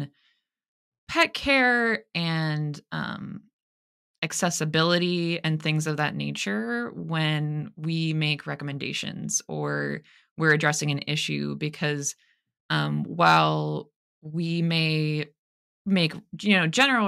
pet care and um accessibility and things of that nature when we make recommendations or we're addressing an issue because um, while we may make you know general